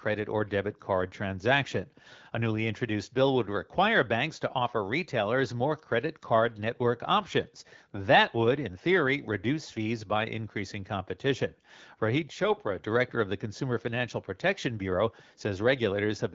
credit or debit card transaction. A newly introduced bill would require banks to offer retailers more credit card network options. That would, in theory, reduce fees by increasing competition. Rohit Chopra, director of the Consumer Financial Protection Bureau, says regulators have